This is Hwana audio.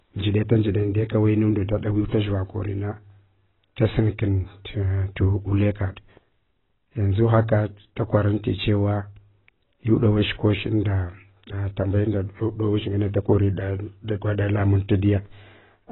ndziɗe tandziɗa yinde kawai inunda da ɗawintach va korina, dasun kun ah tu ulekaɗ, yanzu haka da kwavanti chewa inrɗawach, koshin nda a tambayanda ɗo ɗowuch ngane da koriɗa gwaɗa lamun taɗiya,